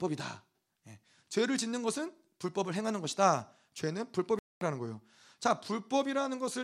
불법이다. 예. 죄를 짓는 것은 불법을 행하는 것이다. 죄는 불법이라는 거예요. 자, 불법이라는 것을